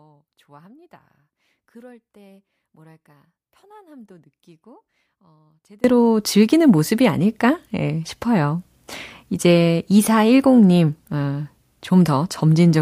거 좋아합니다. 그럴 때 뭐랄까 편안함도 느끼고 어 제대로 즐기는 모습이 아닐까 예, 싶어요. 이제 2410님 어, 좀 더 점진적으로